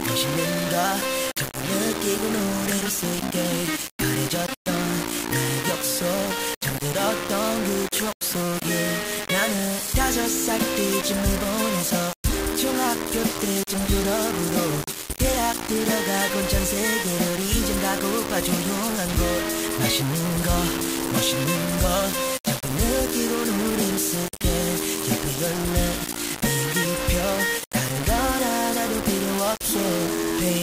멋있는 거 전부 느끼고 노래로 쓸게 바래졌던 나의 격속 잠들었던 그 추억 속에 나는 다섯 살 때쯤 을보내서 중학교 때쯤 유럽으로 대학 들어가곤 전 세계를 이젠 가고파 조용한 곳 맛있는 거 멋있는 거 전부 느끼고 노래를 쓸게 옆에 열래 비행기표 다른 건 하나도 필요 없어